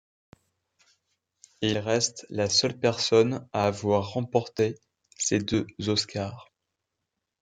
Il reste la seule personne à avoir remporté ces deux Oscars.